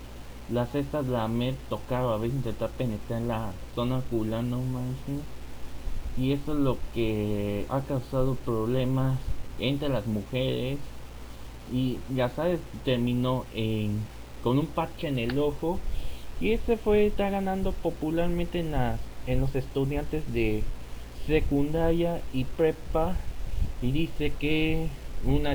las estas la me tocaba a veces intentar penetrar en la zona ocular, no manches. Y eso es lo que ha causado problemas entre las mujeres. Y ya sabes, terminó en, con un parche en el ojo. Y ese fue está ganando popularmente en, las, en los estudiantes de secundaria y prepa y dice que una